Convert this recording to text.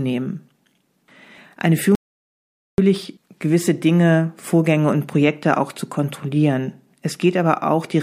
zunehmen. Eine Führungskraft natürlich gewisse Dinge, Vorgänge und Projekte auch zu kontrollieren. Es geht aber auch, die